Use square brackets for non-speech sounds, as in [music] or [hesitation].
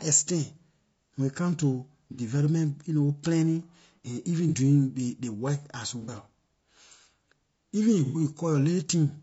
extent when it comes to development [hesitation] planning and even doing ley work as well even you you cut yor ley tin